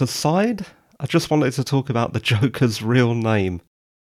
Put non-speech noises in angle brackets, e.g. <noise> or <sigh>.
aside, I just wanted to talk about the <laughs> Joker's real name.